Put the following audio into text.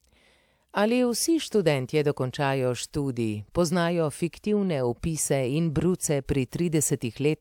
Ali vsi študentje dokončajo študij, poznajo fiktivne vpise in bruce pri tridesetih